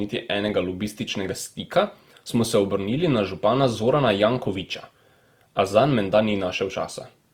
niti enega lobističnega stika, smo se obrnili na župana Zorana Jankovića, a zanj menda ni našel časa.